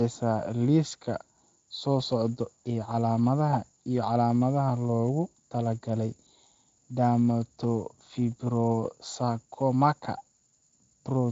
bixisaa liiska soo socda ee calaamadaha iyo calaamadaha loogu talagalay Dermatofibrosarcomaka